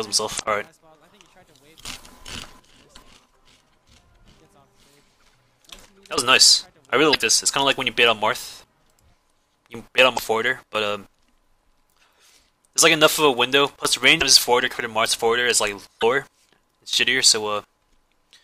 himself. Alright. That was nice. I really this. It's kind of like when you bait on Marth. You bait on forwarder, but um, it's like enough of a window. Plus, the range Samus's forwarder compared to Marth's forwarder is like lower, it's shittier. So uh,